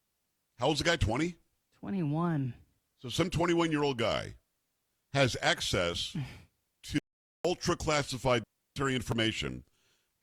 How old's the guy? 20? 21. So some 21 year old guy has access to ultra classified military information